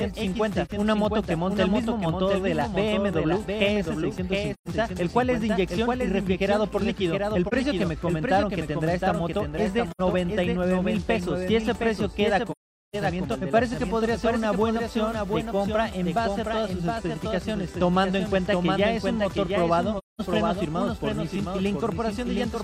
LX650, una moto que monta el mismo motor de la BMW GS650, el cual es de inyección y refrigerado por líquido. El precio que me comentaron que tendrá esta moto es de 99 mil pesos si ese precio queda como lanzamiento, me parece que podría ser una buena opción de compra en base a todas sus especificaciones, tomando en cuenta que ya es un motor probado, frenos firmados por Nissin y la incorporación de llantas